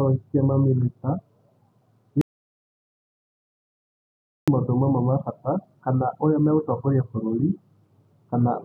kĩa ma minister, maũndũ mamwe mabata kana ũrĩa magũtongoria bũrũri kana